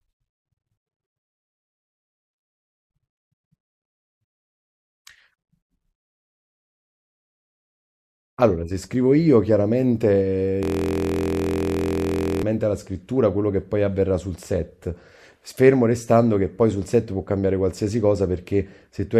Allora, se scrivo io, chiaramente contestualmente alla scrittura quello che poi avverrà sul set. Fermo restando che poi sul set può cambiare qualsiasi cosa, perché se tu hai